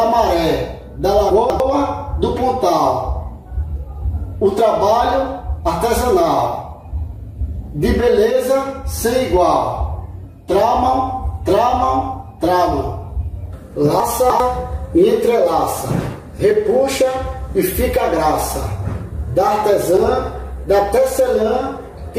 maré, da lagoa do Pontal. O trabalho artesanal, de beleza sem igual. Tramam, tramam, tramam. Laça e entrelaça, repuxa e fica a graça. Da artesã, da tecelã